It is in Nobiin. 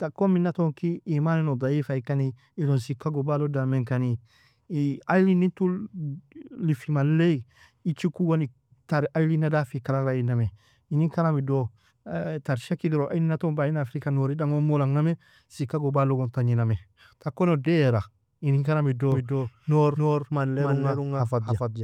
takon minaton ki? Iiman'innon daiifaikani, iron sika gubalo damenkani, i ailinintul lifi mallei ichikugon tari aillina daffi'klagrainname, inin karamido tar shekig iron ailina ton baienanga frigkani, noridan gon molangh'ename, sikak gubalogon tagniname, takon odde'eara, inin karami do nor manlerunga hafadja